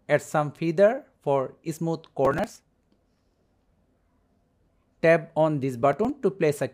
add some feather for smooth corners, tap on this button to place a